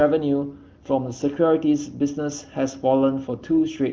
revenue from the securities business has fallen for two straight